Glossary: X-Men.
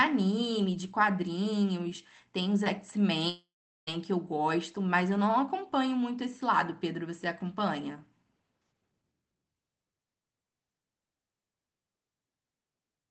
anime, de quadrinhos. Tem os X-Men também, que eu gosto, mas eu não acompanho muito esse lado, Pedro. Você acompanha?